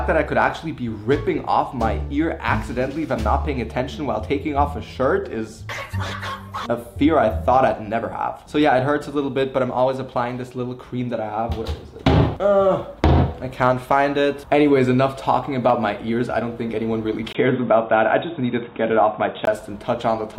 that I could actually be ripping off my ear accidentally if I'm not paying attention while taking off a shirt is a fear I thought I'd never have. So yeah, it hurts a little bit, but I'm always applying this little cream that I have. Where is it? Uh, I can't find it. Anyways, enough talking about my ears. I don't think anyone really cares about that. I just needed to get it off my chest and touch on the